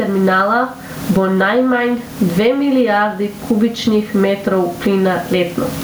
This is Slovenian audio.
terminala bo najmanj dve milijardi kubičnih metrov plina letno.